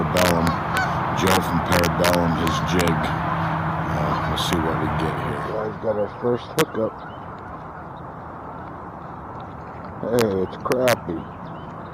Parabellum. Joe from Parabellum, his jig. Let's see what we get here. Guys, got our first hookup. Hey, it's crappie.